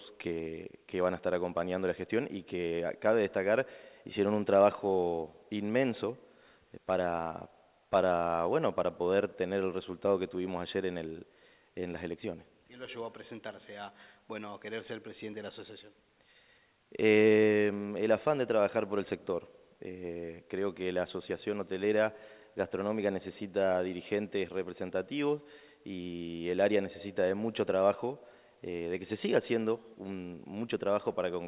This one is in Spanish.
que, van a estar acompañando la gestión y que, cabe destacar, hicieron un trabajo inmenso para, para, bueno, para poder tener el resultado que tuvimos ayer en, el, en las elecciones. ¿Quién lo llevó a presentarse a, bueno, querer ser presidente de la asociación? Eh, el afán de trabajar por el sector. Eh, creo que la asociación hotelera gastronómica necesita dirigentes representativos y el área necesita de mucho trabajo, eh, de que se siga haciendo mucho trabajo para que